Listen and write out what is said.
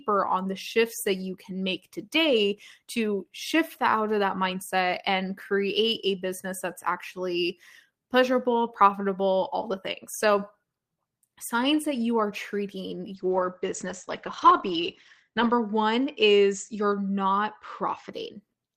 deeper on the shifts that you can make today to shift out of that mindset and create a business that's actually pleasurable, profitable, all the things. So signs that you are treating your business like a hobby Number one is you're not profiting